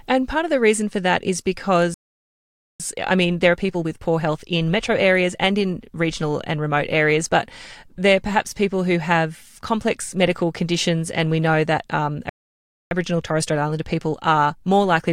And part of the reason for that is because, I mean, there are people with poor health in metro areas and in regional and remote areas, but they're perhaps people who have complex medical conditions, and we know that um, Aboriginal Torres Strait Islander people are more likely